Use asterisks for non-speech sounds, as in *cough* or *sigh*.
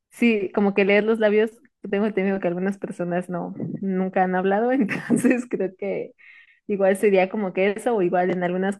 sí, como que leer los labios, tengo entendido que algunas personas no, nunca han hablado, *laughs* entonces creo que igual sería como que eso, o igual en algunas